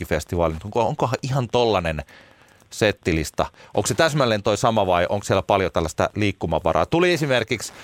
musiikkifestivaali. Onko, onkohan ihan tollainen settilista? Onko se täsmälleen toi sama vai onko siellä paljon tällaista liikkumavaraa? Tuli esimerkiksi